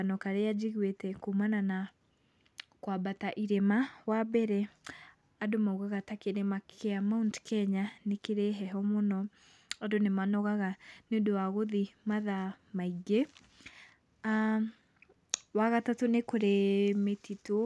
karĩa njiguĩte kumana na kwambata irĩma. Wambere andũ maugaga ta kĩrĩma kĩa Mount Kenya nĩkĩrĩ heho mũno andũ nĩmanogaga nĩũndũ wa gũthiĩ mathaa maingĩ. Wagatatũ nĩ kũrĩ mĩtitũ